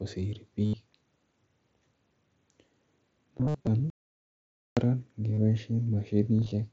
kosir biik, noton kora ingeboisien moshinishiek